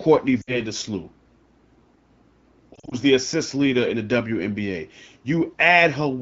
Courtney Vandersloot, who's the assist leader in the WNBA. You add her